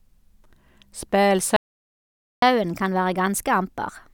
Spælsauen kan være ganske amper.